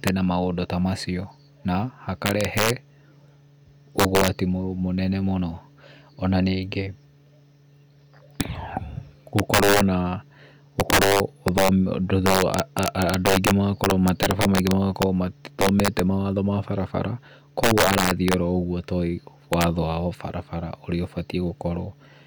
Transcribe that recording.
na maũndũ ta macio, ũkarehe ũgwati mũnene mũno. Onanĩngĩ gũkorwo na andũ, matereba maingĩ matithomete mawatho ma bara, koguo arathiĩ oũguo atoĩ watho wa ũbarabara ũrĩa ũbatiĩ gũkorwo.